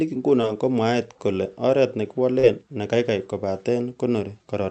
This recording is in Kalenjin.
ingunon komwaat kele oret nekiwolen nekaikai kobaten konori